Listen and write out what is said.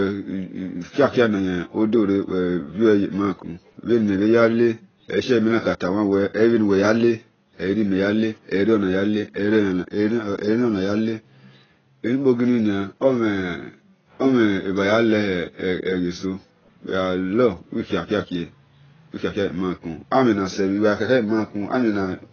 or engina ukhiakha na hin re bhe ne-meya-he eyirio uwe yahe amhen na sebhi yi